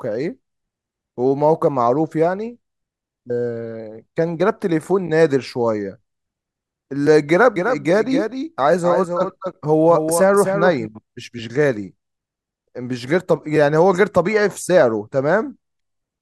ايه هو موقع معروف يعني آه، كان جراب تليفون نادر شوية الجراب جالي عايز اقول لك هو سعره حنين مش مش غالي مش غير طب يعني هو غير طبيعي في سعره تمام